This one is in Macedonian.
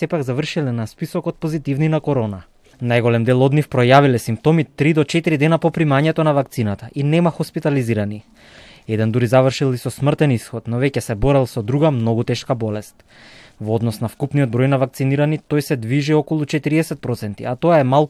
сепак завршиле на списокот позитивни на корона. Најголем дел од нив пројавиле симптоми 3 до 4 дена по примањето на вакцината и нема хоспитализирани. Еден дури завршил и со смртен исход, но веќе се борал со друга многу тешка болест. Во однос на вкупниот број на вакцинирани, тој се движи околу 40%, а тоа е малку